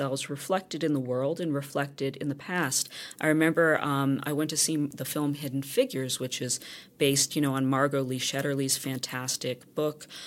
themselves reflected in the world and reflected in the past. I remember um, I went to see the film Hidden Figures, which is based, you know, on Margot Lee Shetterly's fantastic book